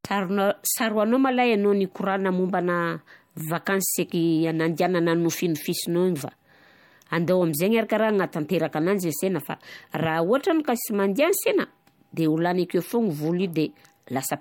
Taronao saroanao ma lahy anao nikorana mombana vakansy seky nandianana nofisifisinao igny va? Andao am'zaigny ary karaha agnatanteraka ananjy gny sena fa raha ôhatra any ka sy mande ansena de ho lany akeo foana i vola io de